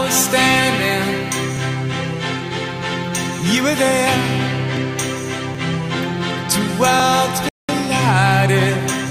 was standing, you were there. Two worlds collided,